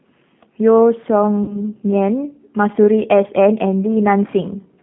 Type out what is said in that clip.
Yeo Song Nian Masuri S N and Li Nanxing